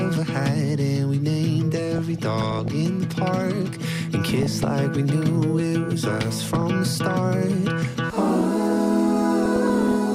ever had. And we named every dog in the park and kissed like we knew it was us from the start.